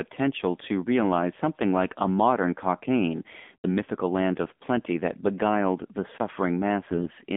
potential to realize something like a modern Cockaigne, the mythical land of plenty that beguiled the suffering masses